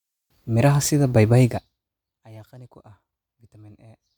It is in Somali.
Miraha sida babayga ayaa qani ku ah fitamiin A.